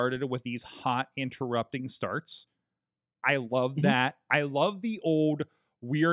with these hot interrupting starts. I love mm-hmm. that. I love the old we are